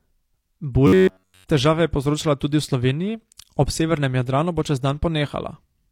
Burja, težave je povzročala tudi v Sloveniji, ob severnem Jadranu bo čez dan ponehala.